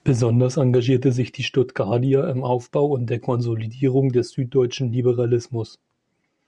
Besonders engagierte sich die Stuttgardia im Aufbau und der Konsolidierung des süddeutschen Liberalismus.